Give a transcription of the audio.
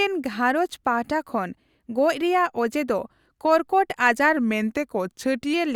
ᱨᱮᱱ ᱜᱷᱟᱨᱚᱸᱡᱽ ᱯᱟᱦᱴᱟ ᱠᱷᱚᱱ ᱜᱚᱡ ᱨᱮᱭᱟᱜ ᱚᱡᱮ ᱫᱚ ᱠᱚᱨᱠᱚᱴ ᱟᱡᱟᱨ ᱢᱮᱱᱛᱮ ᱠᱚ ᱪᱷᱟᱹᱴᱭᱟᱹᱨ